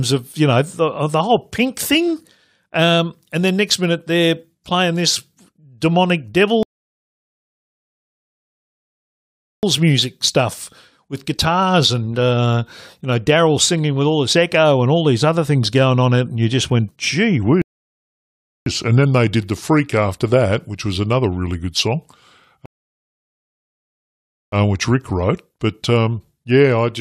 of you know the, the whole Pink thing, um, and then next minute they're playing this demonic devils music stuff with guitars and uh, you know Daryl singing with all this echo and all these other things going on it, and you just went, "Gee whiz!" And then they did the Freak after that, which was another really good song, uh, which Rick wrote. But um, yeah, I